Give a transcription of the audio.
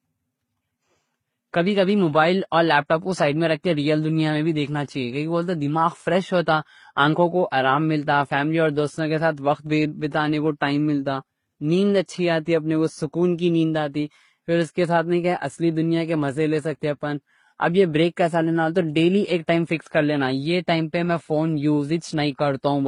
کبھی کبھی موبائل اور لیپ ٹاپ کو سائیڈ میں رکھتے ہیں، ریئل دنیا میں بھی دیکھنا چاہیے کیونکہ دماغ فریش ہوتا، آنکھوں کو آرام ملتا۔ فیملی اور دوستوں کے ساتھ وقت بِتانے کو ٹائم ملتا، نیند اچھی آتی، سکون کی نیند آتی۔ اصلی دنیا کے مزے لے سکتے ہیں۔ اب بریک کیسا لینا؟ ڈیلی ایک ٹائم فکس کر لینا، یہ ٹائم پہ میں فون یوز نہیں کرتا ہوں۔